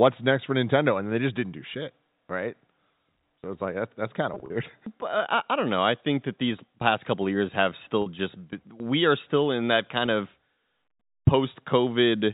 next for Nintendo?" And they just didn't do shit. Right? So it's like that, that's kind of weird. But uh, I, I, don't know. I think that these past couple years have still just we are still in that kind of post COVID